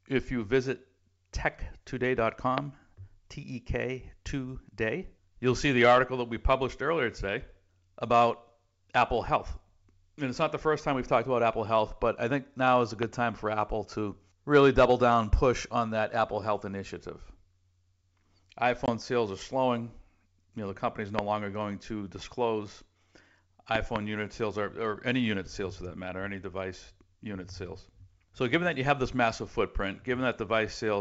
if you visit tektoday.com, T E K today, you'll see the article that we published earlier today about Apple Health. And it's not the first time we've talked about Apple Health, but I think now is a good time for Apple to really double down push on that Apple Health initiative. iPhone sales are slowing. You know, the company is no longer going to disclose iPhone unit sales or, or any unit sales for that matter, any device unit sales. So, given that you have this massive footprint, given that device sales